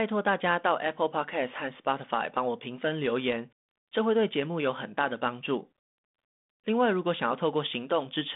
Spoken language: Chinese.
托大家到 Apple Podcast 和 Spotify 帮我评分留言，这会对节目有很大的帮助。另外，如果想要透过行动支持